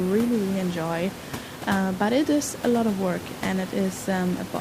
really, really enjoy, uh, but it is a lot of work and it is um, about